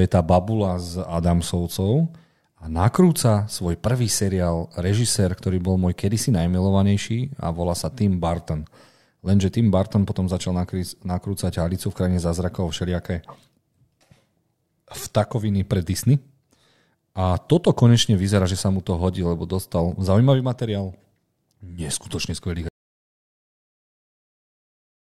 je tá babula s Adamsovcov a nakrúca svoj prvý seriál režisér, ktorý bol môj kedysi najmilovanejší a volá sa Tim Barton. Lenže Tim Barton potom začal nakrúcať Alicu v krajine zázrakov všelijaké vtakoviny pre Disney. A toto konečne vyzerá, že sa mu to hodí, lebo dostal zaujímavý materiál neskutočne skvelých